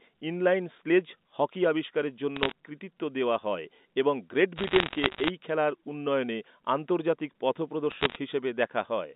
Inline sledge hockey আবিষ্কারের জন্য কৃতিত্ব দেওয়া হয় এবং গ্রেট ব্রিটেনকে এই খেলার উন্নয়নে আন্তর্জাতিক পথপ্রদর্শক হিসাবে দেখা হয়।